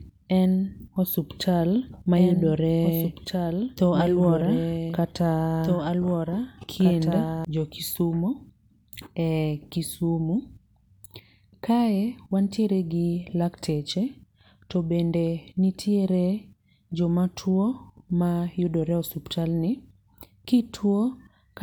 en osuptal ma yudore tho alwora kata kind jokisumu e Kisumu. Ka e, wantiere gi lakteche to bende nitiere jomatwo mayudore osuptalni. Kitwo